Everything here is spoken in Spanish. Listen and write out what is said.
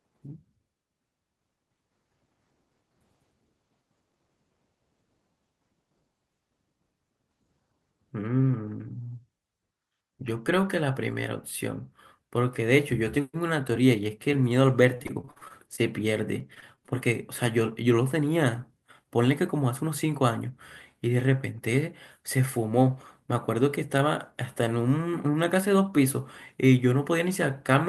Mm. Yo creo que la primera opción, porque de hecho yo tengo una teoría y es que el miedo al vértigo se pierde, porque, o sea, yo, yo lo tenía, ponle que como hace unos cinco años, y de repente se fumó. Me acuerdo que estaba hasta en un- una casa de dos pisos y yo no podía ni sacarme